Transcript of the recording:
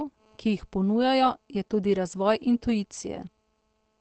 ki jih ponujajo, je tudi razvoj intuicije.